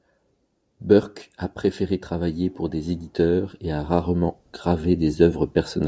Burke a préféré travailler pour des éditeurs et a rarement graver des œuvres personnelles.